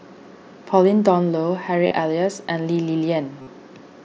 Pauline Dawn Loh Harry Elias and Lee Li Lian